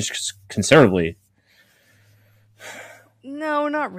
considerably. No, not